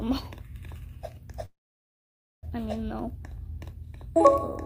don't know. I mean, no. Oh,